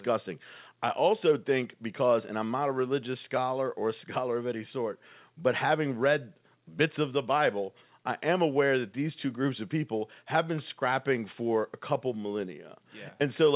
disgusting. I also think because, and I'm not a religious scholar or a scholar of any sort, but having read bits of the Bible, I am aware that these two groups of people have been scrapping for a couple millennia. Yeah. And so,